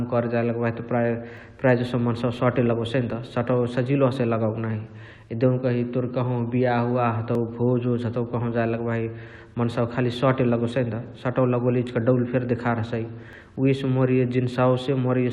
करे जाए लगबाहित प्राए जसो मन्सावा सटे लगोसैन्त । अ सजिलो हसइ लगावके नाही देउनकही तोर कहवा बियाह उवाह हतउ भोज ओज हतउ कहौ जाए लगबाही मन्सावा खाली सटे लगोसैन्त । सटवा लगोले इचिका डौल फेरी देखर हसइ उहेसे मोर इअ जिन्सावसे मोर